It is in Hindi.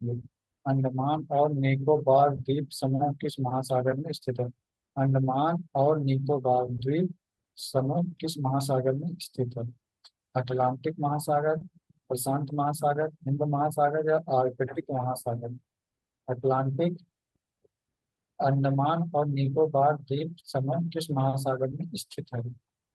लिए। अंडमान और निकोबार द्वीप समूह किस महासागर में स्थित है अंडमान और निकोबार द्वीप समूह किस महासागर में स्थित है अटलांटिक महासागर प्रशांत महासागर हिंद महासागर या आर्कटिक महासागर अटलांटिक अंडमान और निकोबार द्वीप समूह किस महासागर में स्थित है